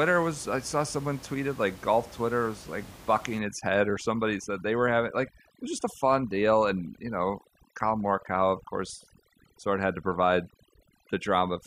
Twitter was. I saw someone tweeted like golf Twitter was like bucking its head, or somebody said they were having like it was just a fun deal. And you know, Kyle Morikawa, of course, sort of had to provide the drama